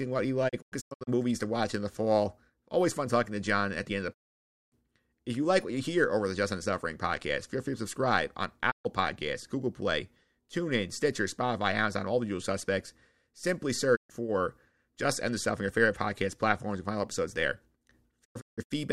what you like, look at some of the movies to watch in the fall. Always fun talking to John at the end of If you like what you hear over the Just and Suffering podcast, feel free to subscribe on Apple Podcasts, Google Play, TuneIn, Stitcher, Spotify, Amazon, all the usual suspects. Simply search for Just End the Stuff on your favorite podcast platforms and find episodes there. Feel free to your feedback